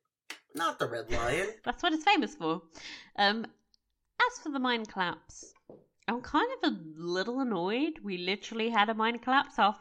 not the red lion. That's what it's famous for. Um, as for the mine collapse, I'm kind of a little annoyed. We literally had a mine collapse halfway